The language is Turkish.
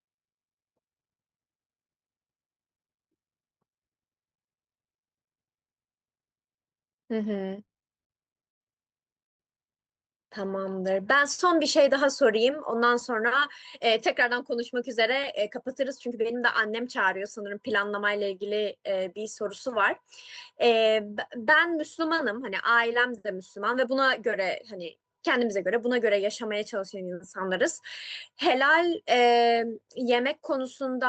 Hı hı. Tamamdır. Ben son bir şey daha sorayım. Ondan sonra e, tekrardan konuşmak üzere e, kapatırız. Çünkü benim de annem çağırıyor sanırım planlamayla ilgili e, bir sorusu var. E, b- ben Müslümanım. Hani ailem de Müslüman ve buna göre hani kendimize göre buna göre yaşamaya çalışan insanlarız. Helal e, yemek konusunda